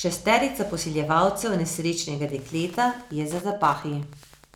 Šesterica posiljevalcev nesrečnega dekleta je za zapahi.